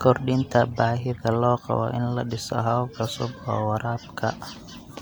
Kordhinta baahida loo qabo in la dhiso habab cusub oo waraabka.